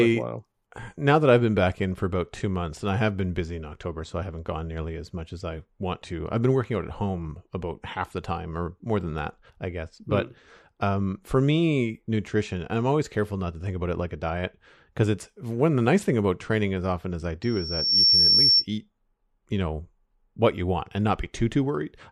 now that I've been back in for about two months, and I have been busy in October, so I haven't gone nearly as much as I want to. I've been working out at home about half the time, or more than that, I guess. Hmm. But mm um, for me, nutrition, I'm always careful not to think about it like a diet, because it's one the nice thing about training as often as I do is that you can at least eat, you know, what you want and not be too too worried.